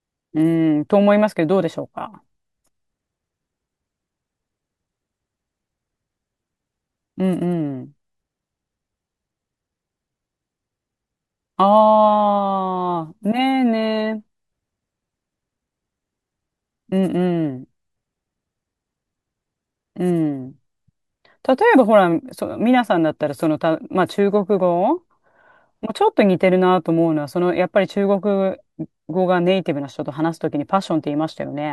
うん、と思いますけどどうでしょうかうんうん。ああ、ねえねえ。うんうん。うん。例えばほら、そ、皆さんだったらそのた、まあ中国語もうちょっと似てるなと思うのは、そのやっぱり中国語がネイティブな人と話すときにパッションって言いましたよね。